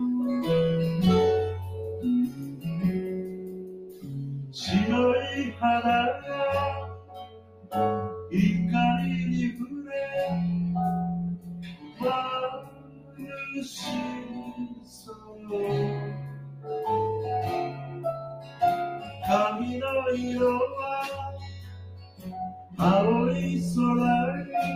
hara